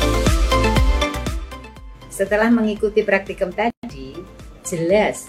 Setelah mengikuti praktikum tadi, jelas